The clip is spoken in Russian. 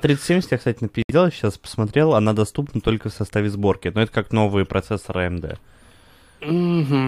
3070 я, кстати, напиздел, сейчас посмотрел, она доступна только в составе сборки, но это как новые процессоры AMD. Угу.